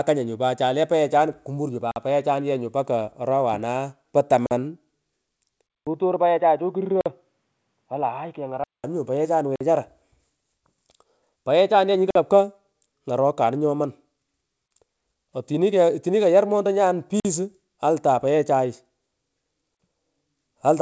kangan nyu pat chale rechan kumbur pat rechan mbaka arawanae po taman. kutar payechay chu karuro olan ay kengarakanu nyu paghechan wechara paghechan nyu nyi kapka ngorokanu nyoman otini ke otini kaya mandonyan